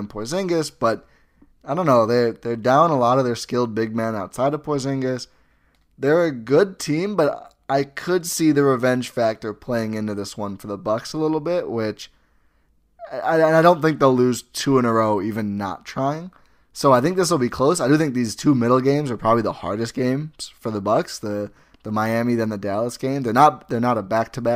and Porzingis, but I don't know, they're they're down a lot of their skilled big men outside of Porzingis. They're a good team, but I could see the revenge factor playing into this one for the Bucks a little bit, which I, I don't think they'll lose two in a row, even not trying. So I think this will be close. I do think these two middle games are probably the hardest games for the Bucks. The the Miami than the Dallas game. They're not they're not a back to back,